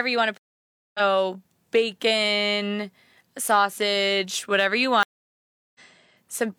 you want to put So bacon, sausage, whatever you want. Some